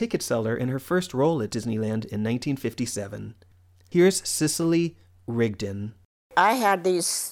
ticket seller in her first role at Disneyland in 1957. Here's Cicely Rigdon. I had these